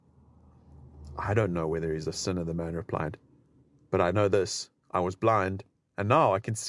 I don't know whether he's a sinner, the man replied, but I know this I was blind, and now I can